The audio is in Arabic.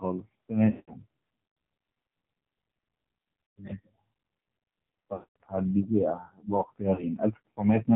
خالص بس ماشي يعني ماشي. هديك بقى اختيارين 1952